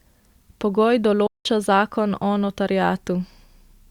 Pogoj določa zakon o notariatu.